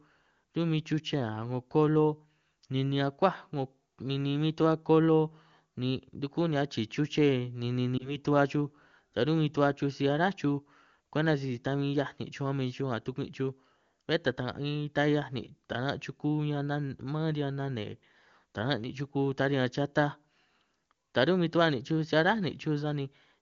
run' bin chuche nga 'ngo kolo nini akuáj 'ngo ninin bin tu'ba kolo ni ruku ni achi'i chuche ni ninin tu'ba chuj, taj run' bi tu'ba chuj si aráj chuj kwuenta sisi taj bin 'hiaj nin' chuj a'min chuj nga tukwuin' chuj, bé tata' bin ta 'hiaj nin' taran chuku bin ñan nan man riñan nane, taran' ni chuku ta riñan chataj taj run' bin tu'ba nin' chuj si aráj nin' chuj sani